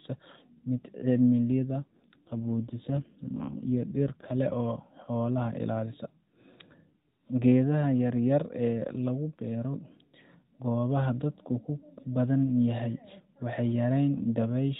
mid cimilada qaboojisa, mid dhirta kale iyo xoolaha ilaalisa. Geedaha yar yar ee lagu beero goobaha dadku ku badan yahay waxay yareeyaan dabaysha,